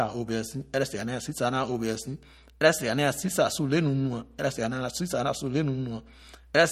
da a obua so ɛrɛ siga nee a su sa a naa oboa so ɛrɛ suga aso sa asu le mi nua ɛrɛ suga na naa so sa suaa su le nu nua ɛrɛ